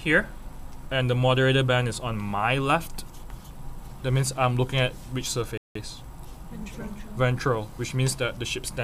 here, and the moderator band is on my left, that means I'm looking at which surface? Ventral. Ventral, which means that the ship's